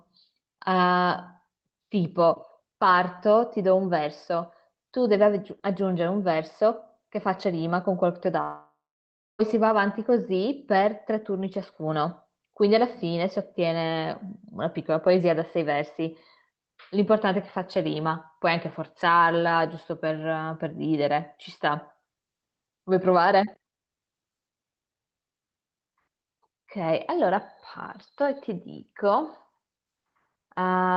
Ah, tipo, parto, ti do un verso, tu devi aggi- aggiungere un verso che faccia rima con quello che ti ho si va avanti così per tre turni ciascuno, quindi alla fine si ottiene una piccola poesia da sei versi. L'importante è che faccia rima, puoi anche forzarla, giusto per, per ridere, ci sta. Vuoi provare? Ok, allora parto e ti dico, ah,